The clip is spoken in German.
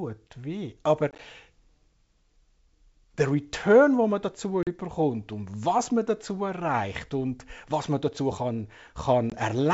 tut weh. Aber der Return, den man dazu überkommt und was man dazu erreicht und was man dazu kann, kann